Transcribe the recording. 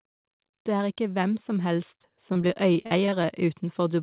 Det er ikke hvem som helst som blir øyeiere utenfor